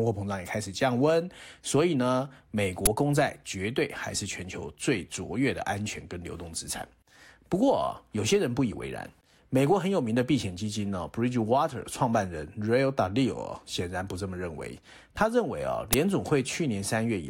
货膨胀也开始降温。所以呢，美国公债绝对还是全球最卓越的安全跟流动资产。不过有些人不以为然。美国很有名的避险基金呢，Bridge Water 创办人 Ray Dalio 显然不这么认为。他认为啊，联总会去年三月以